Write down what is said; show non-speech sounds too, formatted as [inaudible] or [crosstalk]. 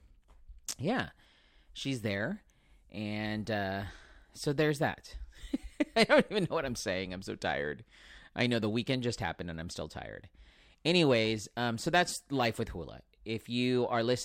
yeah, she's there. And uh, so there's that. [laughs] I don't even know what I'm saying. I'm so tired. I know the weekend just happened and I'm still tired. Anyways, um, so that's life with Hula. If you are